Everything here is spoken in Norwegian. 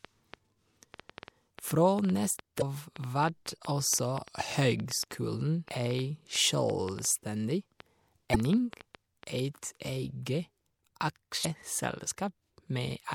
Frå neste av vert altså høgskulen ei sjølvstendig eining, eit eige aksjeselskap med